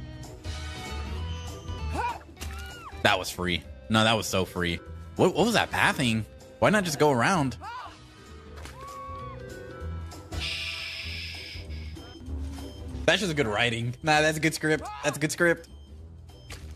That was free. No, that was so free. What, what was that pathing? Why not just go around? That's just good writing. Nah, that's a good script. That's a good script.